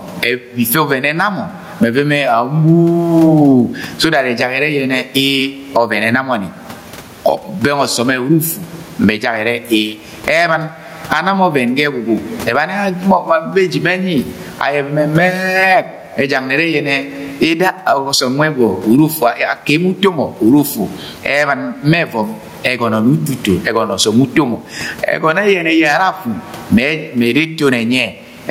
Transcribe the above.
dasam ọvẹn ẹna mọ ẹvẹmẹ amuu, so that ẹjak ẹra yẹnẹ ọvẹn ẹna mọ ni. Bẹng ọsọmẹ ure uru ufu mẹ ẹjak ẹrẹ ee Ẹbɨn ana ọvẹn ga ẹgwugwu, ẹbani ye anyi ọgba mẹ beji anyi ayẹ ẹvẹmẹ mmẹẹ, ẹjak ni ẹrẹ yẹnẹ bẹng uto mö bẹng akemọ wu uto mo uru ufu. Ebɨn ma ọvọm ẹgọnọ ni ututo, ẹgọnọ m ọsọm wẹ uto mọ. Ẹgọnọ yẹ ẹyẹnẹ yẹ ara afu mẹ ẹrẹ eton enyi yẹ,